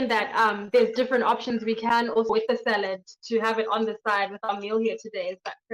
that um, there's different options we can also with the salad to have it on the side with our meal here today. Is that